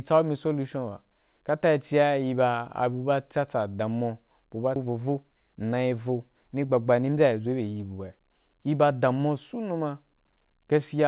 tsau mi solution ba. Kata i ci a i ba bu ba tsa tsa, damuwa, bu bu ba vovovo nnayi vo ni gba gba ni mbya’i zo gibe yiri bu ba na. I ba damuwa su na gaskiya,